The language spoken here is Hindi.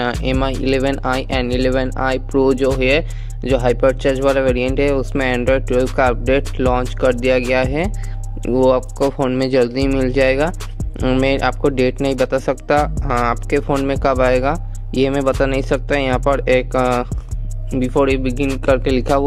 M I eleven i and eleven i pro जो है जो हाइपर चार्ज वाला वेरिएंट है उसमें एंड्रॉयड ट्वेल्व का अपडेट लॉन्च कर दिया गया है वो आपको फ़ोन में जल्दी मिल जाएगा मैं आपको डेट नहीं बता सकता हाँ, आपके फ़ोन में कब आएगा ये मैं बता नहीं सकता यहाँ पर एक बिफोर यू बिगिन करके लिखा